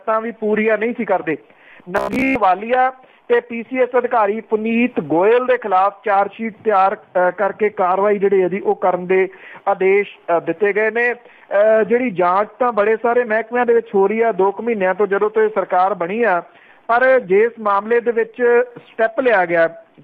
ਸ਼ਰਤਾਂ ਵੀ ਪੂਰੀਆਂ ਨਹੀਂ ਸੀ ਕਰਦੇ ਨਵਨੀਤ ਵਾਲੀਆ ਤੇ ਪੀਸੀਐਸ ਅਧਿਕਾਰੀ ਪੁਨੀਤ ਗੋਇਲ ਦੇ ਖਿਲਾਫ ਚਾਰਜ ਸ਼ੀਟ ਤਿਆਰ ਕਰਕੇ ਕਾਰਵਾਈ ਜਿਹੜੀ ਹੈ ਉਹ ਕਰਨ ਦੇ ਆਦੇਸ਼ ਦਿੱਤੇ ਗਏ ਨੇ ਜਿਹੜੀ ਜਾਂਚ ਤਾਂ ਬੜੇ ਸਾਰੇ ਮਹਿਕਮਿਆਂ ਦੇ ਵਿੱਚ ਹੋ ਰਹੀ ਆ 2 ਮਹੀਨਿਆਂ ਤੋਂ ਜਦੋਂ ਤੋਂ ਇਹ ਸਰਕਾਰ ਬਣੀ ਆ ਪਰ ਜੇ ਇਸ ਮਾਮਲੇ ਦੇ ਵਿੱਚ ਸਟੈਪ ਲਿਆ ਗਿਆ